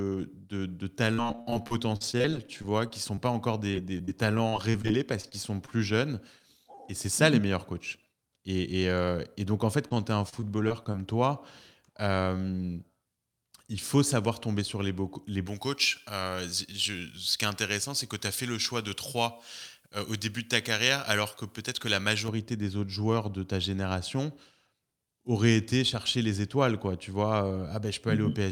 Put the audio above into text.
de, talents en potentiel, tu vois, qui ne sont pas encore des, talents révélés parce qu'ils sont plus jeunes. Et c'est ça les mm. meilleurs coachs. Euh, et, donc, en fait, quand tu es un footballeur comme toi, il faut savoir tomber sur les, les bons coachs. Euh, ce qui est intéressant, c'est que tu as fait le choix de trois euh, au début de ta carrière, alors que peut-être que la majorité des autres joueurs de ta génération auraient été chercher les étoiles, quoi. Tu vois, euh, ah ben je peux aller au mhm. PSG,